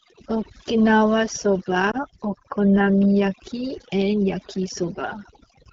Okinawa Soba Okonomiyaki and Yaki Soba